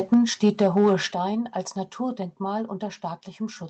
steht der Hohe Stein als Naturdenkmal unter staatlichem